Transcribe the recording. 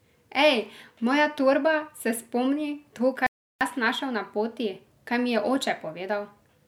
Ej, moja torba, se spomni, to, kar jaz našel na poti, kaj mi je oče povedal!